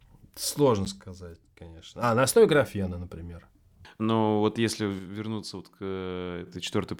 сложно сказать, конечно. А, на основе графена, например. Но вот если вернуться вот к э, этой четвертой